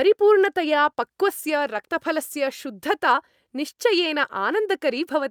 परिपूर्णतया पक्वस्य रक्तफलस्य शुद्धता निश्चयेन आनन्दकरी भवति।